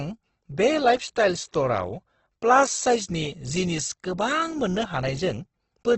बे लाइफस्टाइल स्ट'रआव प्लास साइजनि जिनिस गोबां मोननो हानायजों